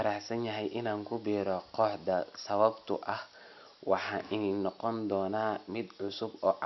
faraxsanahay inaan ku biiro kooxdaan sababtoo ah waxay ii noqon doontaa mid cusub oo